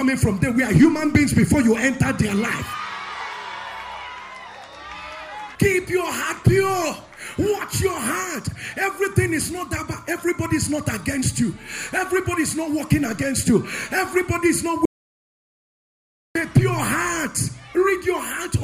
coming from? They were human beings before you entered their life. Keep your heart pure. Watch your heart. Everything is not that bad. Everybody is not against you. Everybody is not working against you. Everybody is not a pure heart